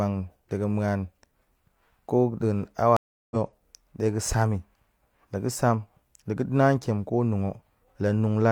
mang ɗe ga̱n muan ko ɗa̱a̱n hour hok, ɗe ga̱ sam yi, la ga̱ sam, la ga̱ na tiem ko nung hok, la nung